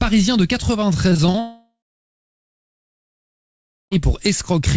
parisien de 93 ans pour escroquerie.